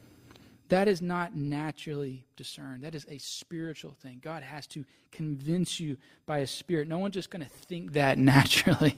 That is not naturally discerned. That is a spiritual thing. God has to convince you by His Spirit. No one's just going to think that naturally.